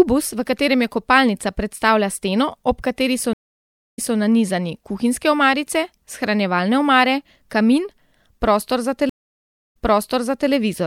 Kubus, v katerem je kopalnica, predstavlja steno, ob kateri so nanizani kuhinjske omarice, shranjevalne omare, kamin, prostor za televizor.